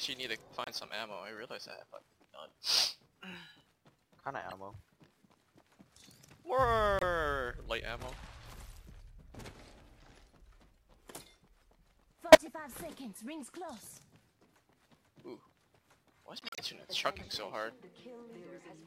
Actually need to find some ammo. I realize I have like none. kind of ammo. Word! Light ammo. 45 seconds, rings close. Ooh. Why is my internet chucking so hard?